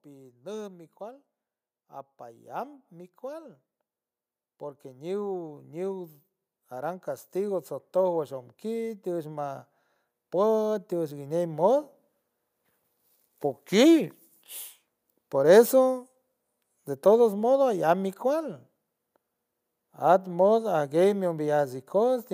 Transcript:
opi mee mi kual apllam mi kual porque ñiw-ñiw aran castiw atsojtow washom kit tiushma pot tiushguiñe mod poki por eso de todos modo iyac mi kual at mod ajgue mi ümbeyajts ikos